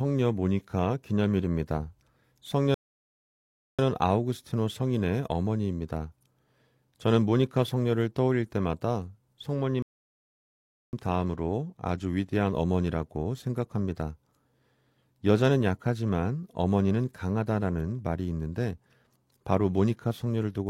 성녀 모니카 기념일입니다. 성녀는 아우구스티노 성인의 어머니입니다. 저는 모니카 성녀를 떠올릴 때마다 성모님 다음으로 아주 위대한 어머니라고 생각합니다. 여자는 약하지만 어머니는 강하다라는 말이 있는데 바로 모니카 성녀를 두고